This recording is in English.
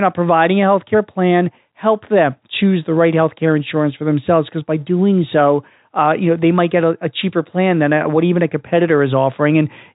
not providing a healthcare plan, help them choose the right healthcare insurance for themselves because by doing so, uh, you know, they might get a, a cheaper plan than a, uh, what even a competitor is offering, and